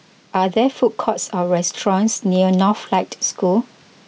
are there food courts or restaurants near Northlight School